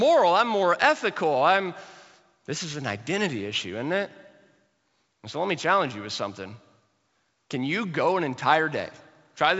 moral. I'm more ethical. I'm. This is an identity issue, isn't it? And so let me challenge you with something. Can you go an entire day? Try